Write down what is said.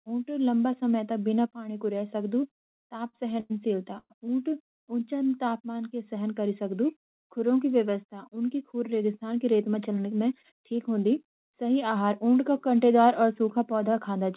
ऊँट लंबा समय तक बिना पानी कु रह सकदु । ताप सहनशीलता: ऊँट उच्च तापमान के सहन करी सकदू। खुरों की विशेषता: उनकी खुर रेगिस्तान की रेत म चलन के ठीक होंदी । सही आहार: ऊँट कांटेदार और सूखा पौधा खादां